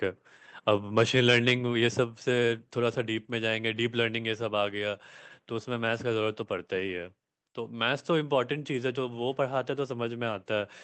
के अब machine learning ये सब से थोड़ा सा डीप में जाएंगे डीप लर्निंग ये सब आ गया तो उसमें मैथ्स का ज़रूरत तो पड़ता ही है तो मैथ्स तो इम्पॉर्टेंट चीज़ है जो वो पढ़ाते हैं तो समझ में आता है